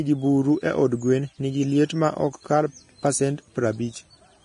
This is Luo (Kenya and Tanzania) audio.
nigi buru e od gwen, nigi liet ma ok kal pasent prabich.